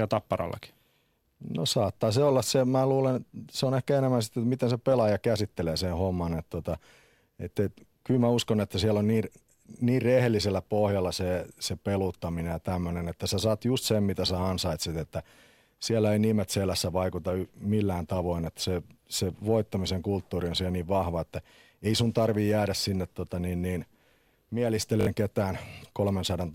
tapparallakin. No saattaa se olla se. Mä luulen, se on ehkä enemmän sitten, että miten se pelaaja käsittelee sen homman. Että, että, tota, että kyllä mä uskon, että siellä on niin niin rehellisellä pohjalla se, se peluttaminen ja tämmöinen, että sä saat just sen, mitä sä ansaitset, että siellä ei nimet selässä vaikuta millään tavoin, että se, se voittamisen kulttuuri on siellä niin vahva, että ei sun tarvii jäädä sinne tota, niin, niin, mielisteleen ketään 300